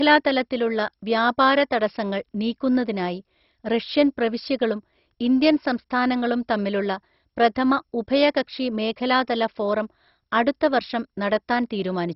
മേഖലാതലത്തിലുള്ള വ്യാപാര തടസ്സങ്ങള്‍ നീക്കുന്നതിനായി റഷ്യന്‍ പ്രവിശ്യകളും ഇന്ത്യന്‍ സംസ്ഥാനങ്ങളും തമ്മിലുള്ള പ്രഥമ ഉഭയകക്ഷി മേഖലാതല ഫോറം അടുത്ത വർഷം നടത്താന്‍ തീരുമാനിച്ചു.